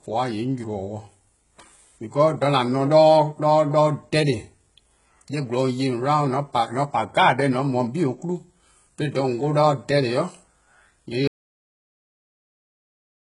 'zorn 'on 'duo: an-a' :puhba'-' 'on wobo: dih. Because dha :an dhe-a dih 'do dirty, :gwlor-nyor+ :an yi-a :on round, :mor :on pa deh 'jeh-' :on mu 'de 'bei' 'klu-' 'de 'do :dha :on 'wluh-a 'de 'ye dirty, :yee'